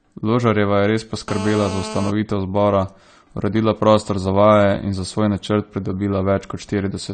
Ložarjeva je res poskrbela za ustanovitev zbora, uredila prostor za vaje in za svoj načrt pridobila več kot štirideset